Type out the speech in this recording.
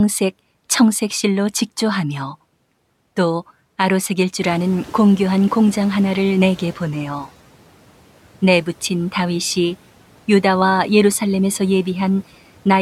홍색, 청색 실로 직조하며 또 아로 색일줄 아는 공교한 공장 하나를 내게 보내어 내 부친 다윗이 유다와 예루살렘에서 예비한